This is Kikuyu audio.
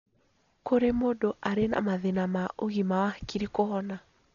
Kũrĩ mũndũ arĩ na mathĩna ma ũgima wa hakiri kũhona.